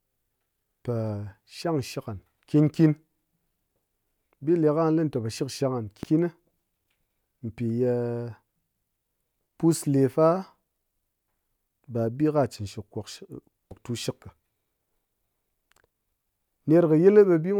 po-o shangshik nghan nkin kin bile ka lite po shangshik nghan nkin nkin ni mpi ye pus lefa ba bi ka chin shik kwaktu kɨshk ka. Nerkɨ yil ɓe bimwa